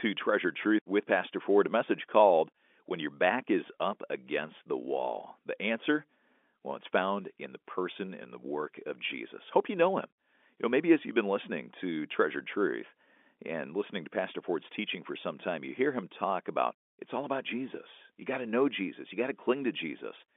to Treasured Truth with Pastor Ford, a message called When Your Back is Up Against the Wall. The answer? Well, it's found in the person and the work of Jesus. Hope you know him. You know, maybe as you've been listening to Treasured Truth and listening to Pastor Ford's teaching for some time, you hear him talk about it's all about Jesus. You got to know Jesus. You got to cling to Jesus.